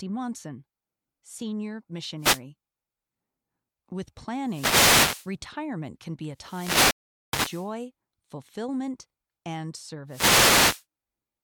Monson, Senior Missionary. With planning, retirement can be a time of joy, fulfillment, and service.